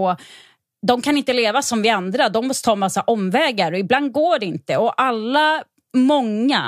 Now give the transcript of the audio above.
de kan inte leva som vi andra, de måste ta massa omvägar och ibland går det inte. Och alla, många